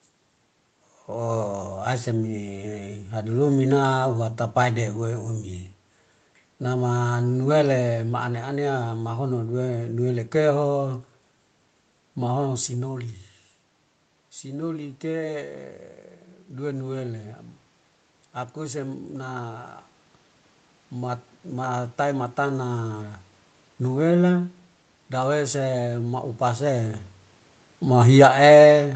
Hooo aiseme hadolumena uhata paide uweun'i nam nuwele ma ane anea mahonu duwe nuelekeho mahono sinoli. Sinoli ike duwe nuele akuse na matai matana nuene dawese mau pase, mahiae